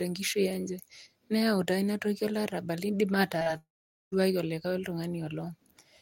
enkishui enye. Neyau naa ina toki olarabal eidim ataarata iduaki likai tung'ani olom.